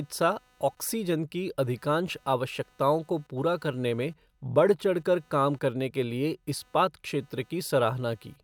चिकित्सा ऑक्सीजन की अधिकांश आवश्यकताओं को पूरा करने में बढ़चढ़कर काम करने के लिए इस्पात क्षेत्र की सराहना की।